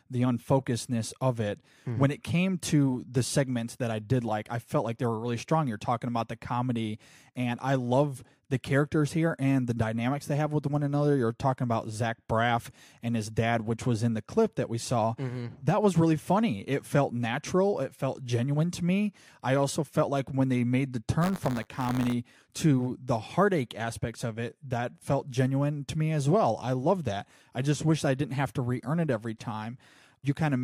the unfocusedness of it mm-hmm. when it came to the segments that I did like I felt like they were really strong you're talking about the comedy and I love the characters here and the dynamics they have with one another. You're talking about Zach Braff and his dad, which was in the clip that we saw. Mm-hmm. That was really funny. It felt natural. It felt genuine to me. I also felt like when they made the turn from the comedy to the heartache aspects of it, that felt genuine to me as well. I love that. I just wish I didn't have to re earn it every time you kind of